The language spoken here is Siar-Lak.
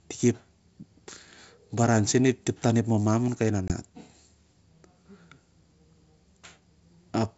irere mamam on kai nanat. Ap